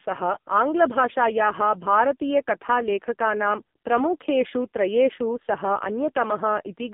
सह आङ्ग्लभाषायाः भारतीयकथालेखकानां प्रमुखेषु त्रयेषु सः अन्यतमः इति